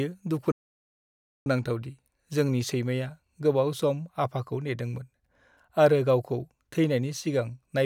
दुखु नांथाव दि जोंनि सैमाया गोबाव सम आफाखौ नेदोंमोन, आरो गावखौ थेनायनि सिगां